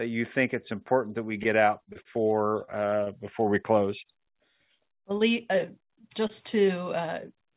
that you think it's important that we get out before, uh, before we close? Well, Lee, uh, just to uh,